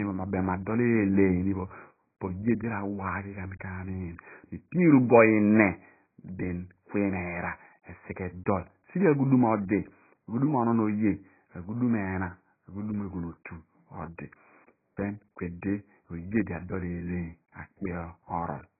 eeleeny bo po oye di rawaghi ghan k'aamiin mo ipe eru bo ihne bim ku iimeera esighe dol siphe aghudum odi ghudum onon oye, ghudum ehma r'aghudum eghunotu odi bin ku idi oye lo adol eeleeny akpe arol.